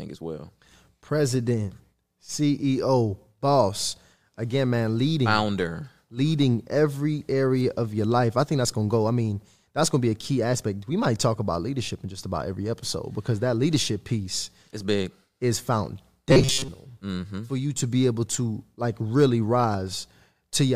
as well. President, CEO, boss. Again, man, leading founder, leading every area of your life. I think that's gonna go. I mean, that's going to be a key aspect. We might talk about leadership in just about every episode because that leadership piece is big, is foundational mm-hmm. for you to be able to like really rise to your